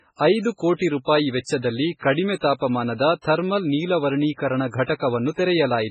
ಐದು ಕೋಟಿ ರೂಪಾಯಿ ವೆಚ್ಚದಲ್ಲಿ, ಕಡಿಮೆ ತಾಪಮಾನದ ಥರ್ಮಲ್ ನಿಲವರ್ಣೀಕರಣ ಘಟಕವನ್ನು ತೆರೆಯಲಾಯಿತು.